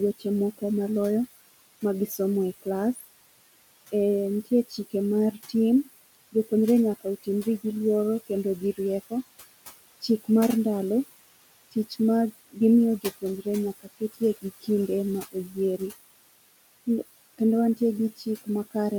weche moko maloyo magisomo e klas. Nitie chike mar tim, jopuonjre nyaka otimre gi luoro kendo gi rieko. Chik mar ndalo, tich ma gitiyo jopuonjre nyaka ketie gi kinde ma oyiere. Kendo wantie gi chik makare